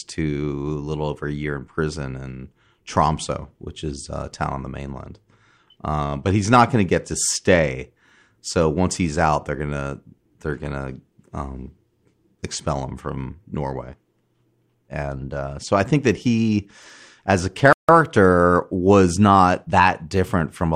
to a little over a year in prison in Tromso, which is a town on the mainland. Uh, but he's not going to get to stay. So once he's out, they're gonna they're gonna um, expel him from Norway, and uh, so I think that he as a character was not that different from a